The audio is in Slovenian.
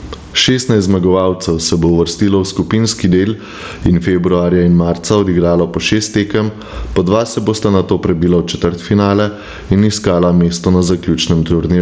Šestnajst zmagovalcev se bo uvrstilo v skupinski del in februarja in marca odigralo po šest tekem, po dva se bosta nato prebila v četrtfinale in iskala mesto na zaključnem turnirju.